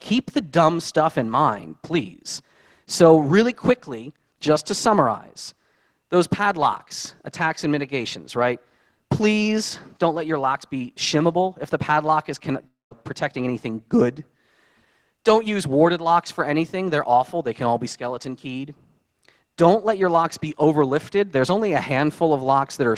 keep the dumb stuff in mind, please. So really quickly, just to summarize, those padlocks, attacks and mitigations, right? Please don't let your locks be shimmable if the padlock is protecting anything good. Don't use warded locks for anything. They're awful. They can all be skeleton keyed. Don't let your locks be overlifted. There's only a handful of locks that are